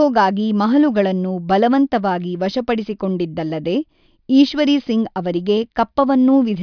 ಮಾಧೋಗಾಗಿ ಮಹಲುಗಳನ್ನು ಬಲವಂತವಾಗಿ ವಶಪಡಿಸಿಕೊಂಡಿದ್ದಲ್ಲದೆ, ಈಶ್ವರೀ ಸಿಂಗ್ ಅವರಿಗೆ ಕಪ್ಪವನ್ನೂ